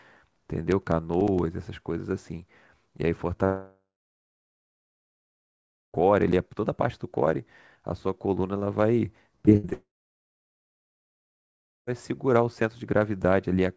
entendeu? Canoas, essas coisas assim. E aí fortalecendo core, ele é toda a parte do core, a sua coluna ela vai perder vai segurar o centro de gravidade ali, a